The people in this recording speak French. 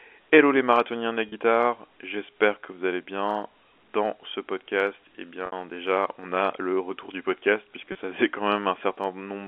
Hello les marathoniens de la guitare, j'espère que vous allez bien. Dans ce podcast, eh bien déjà, on a le retour du podcast, puisque ça faisait quand même un certain nombre